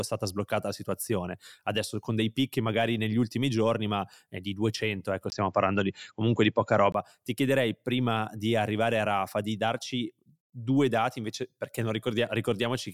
è stata sbloccata la situazione, adesso con dei picchi magari negli ultimi giorni ma eh, di 200, ecco stiamo parlando di, comunque di poca roba. Ti chiederei prima di arrivare a Rafa di darci due dati invece perché non ricordia- ricordiamoci